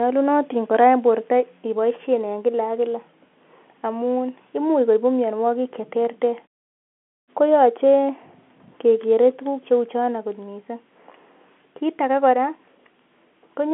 chemonyolunotin kora en borto iboisien en kila ak kila amun imuch koibu mionwogik cheterter koyoche kekere tuguk cheuchono kot missing kit age kora